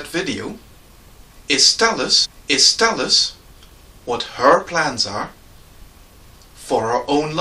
video is tell us what her plans are for her own